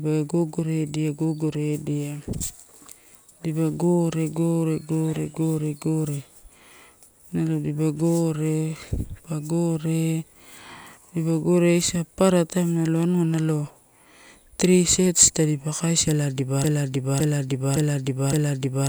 dipa gogoredia, gogoredia, dipa gore, gore, gore, gore, gore nalo dipa gore, dipa gore, dipa gore papara taim nalo anua nalo three sets tadipa baisia ela dipa